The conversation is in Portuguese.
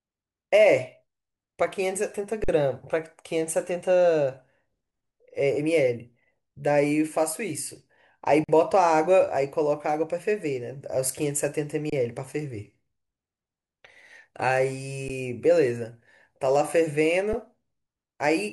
É, para 570 gramas, para 570 é, ml. Daí eu faço isso. Aí boto a água, aí coloco a água para ferver, né? Os 570 ml para ferver. Aí, beleza. Tá lá fervendo. Aí